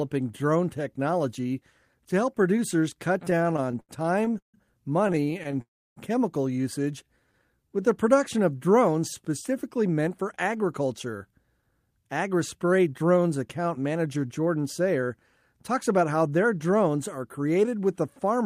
drone technology to help producers cut down on time, money, and chemical usage with the production of drones specifically meant for agriculture. AgriSpray Drones account manager Jordan Sayre talks about how their drones are created with the farmer